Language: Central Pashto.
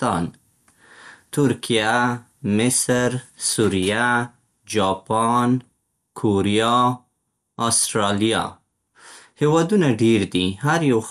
ترکیه، مصر، سوریه، جاپان، کوریا، اسټرالیا. هېوادونه ډېر دي، هر یو